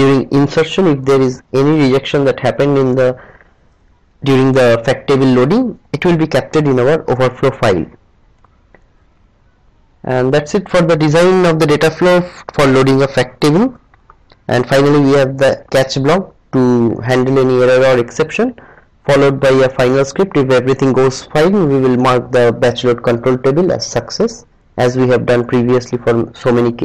during insertion if there is any rejection that happened in the during the fact table loading it will be captured in our overflow file and that's it for the design of the data flow for loading a fact table and finally we have the catch block to handle any error or exception followed by a final script if everything goes fine we will mark the batch load control table as success as we have done previously for so many